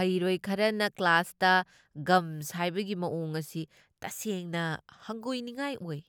ꯃꯍꯩꯔꯣꯏ ꯈꯔꯅ ꯀ꯭ꯂꯥꯁꯇ ꯒꯝ ꯁꯥꯢꯕꯒꯤ ꯃꯑꯣꯡ ꯑꯁꯤ ꯇꯁꯦꯡꯅ ꯍꯪꯒꯣꯢꯅꯤꯉꯥꯢ ꯑꯣꯢ꯫